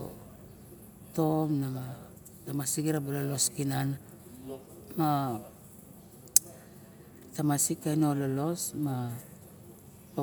to miang a tamasik kabu lolos sigiat mo to miang a tamasik kino lolos ma